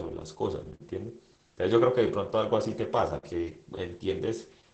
o las cosas, ¿me entiendes? Entonces yo creo que de pronto algo así te pasa, que entiendes